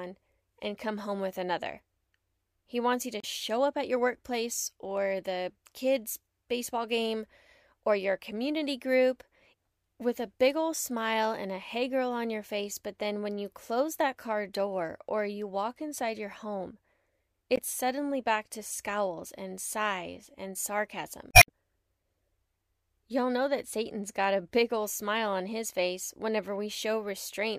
and come home with another. He wants you to show up at your workplace or the kids' baseball game or your community group with a big old smile and a hey girl on your face, but then when you close that car door or you walk inside your home, it's suddenly back to scowls and sighs and sarcasm. Y'all know that Satan's got a big old smile on his face whenever we show restraint